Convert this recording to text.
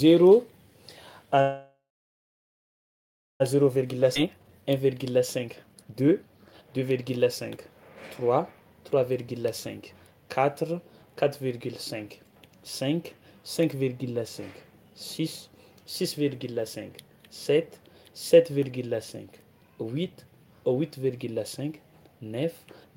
zéro, a zéro virgule un, un virgule cinq, deux, deux virgule cinq, trois, trois virgule cinq, quatre, quatre virgule cinq, cinq, cinq virgule cinq, six, six virgule cinq, sept, sept virgule cinq, huit, huit virgule cinq, neuf,